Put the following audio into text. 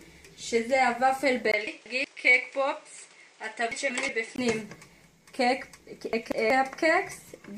שזה הוואפל בלגי, קק פופס, התבנית שבפנים קק, אה, קפקקס